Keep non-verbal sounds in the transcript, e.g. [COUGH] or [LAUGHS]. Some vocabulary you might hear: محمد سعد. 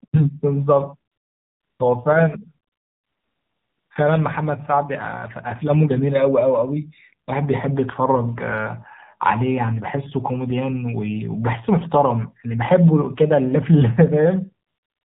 [LAUGHS] بالظبط هو فعلا فعلا محمد سعد آه، ف- افلامه جميله قوي قوي قوي الواحد بيحب يتفرج آه، عليه يعني بحسه كوميديان و- وبحسه محترم يعني بحبه كده اللفل اللي [LAUGHS] فاهم